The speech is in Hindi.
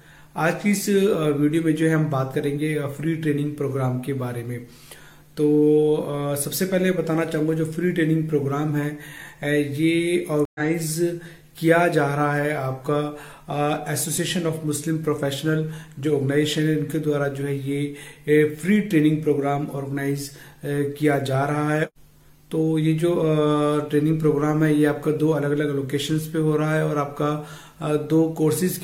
आज की इस वीडियो में जो है हम बात करेंगे फ्री ट्रेनिंग प्रोग्राम के बारे में तो आ, सबसे पहले बताना चाहूँगा जो फ्री ट्रेनिंग प्रोग्राम है ये ऑर्गेनाइज किया जा रहा है आपका एसोसिएशन ऑफ मुस्लिम प्रोफेशनल जो ऑर्गेनाइजेशन है इनके द्वारा जो है ये फ्री ट्रेनिंग प्रोग्राम ऑर्गेनाइज किया जा रहा है तो ये जो ट्रेनिंग प्रोग्राम है ये आपका दो अलग अलग लोकेशंस पे हो रहा है और आपका आ, दो कोर्सेज